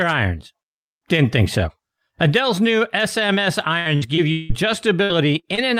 your irons? Didn't think so. Edel's new SMS irons give you adjustability in an